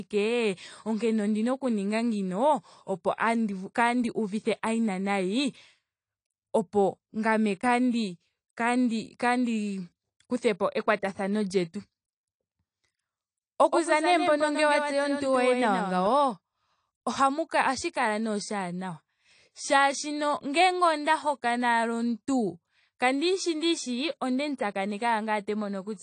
shike. onkene ondina oku ninga ngino opo kandi uvithe aina nayi opo ngame kaandi kandii kandii kuthepo ekwathano lyetu. Okuza nee mpono ngele wa tseya omuntu goye nawa ngawo. ohamu kala ohashi kala nee oshaanawa. Molwaashoka ngele onda hokana ashike omuntu. kandimu shi ndishi. ondemu tsakaneke ashike ngame ote mono kutya